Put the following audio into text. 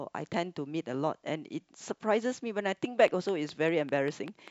I tend to meet a lot and it surprises me when I think back a lot it's very embarrassing